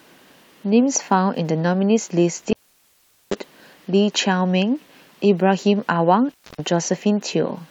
names found in the nominees' list Lee Chiaw Meng Ibrahim Awang Josephine Teo